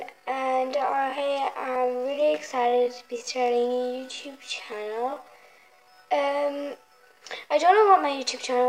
and I am really excited to be starting a YouTube channel. Um, I don't know what my YouTube channel